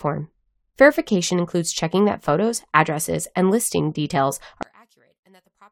platform. Verification includes checking that photos, addresses, and listing details are accurate and that the